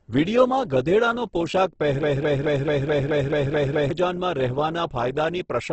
વીડિયોમાં ગધેડાનો પોશાક પહેરેલા અઝરબૈજાનમાં રહેવાના ફાયદાની